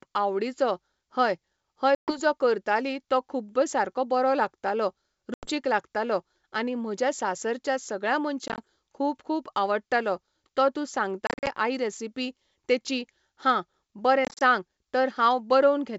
आवडीचो हय हय जो करताली तो खूब्ब सारको बरो लागतालो रुचीक लागतालो आनी म्हज्या सासरच्या सगळ्या मनशांक खूब खूब आवडटालो तो तूं सांगता गे आई रेसीपी तेची हां बरें सांग तर हांव बरोवन